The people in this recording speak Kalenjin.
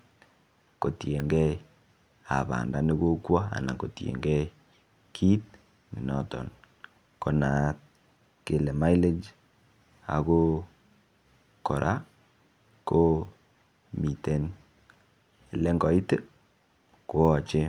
kotiengee banda ne kokwo anan kotiengee kit noton ne naat ko mileage ako koraa ko miten le ngoit koyoche